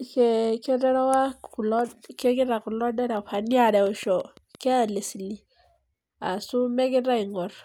keterewa kegira kulo deravani arewuosho carelessly ashu megira aingor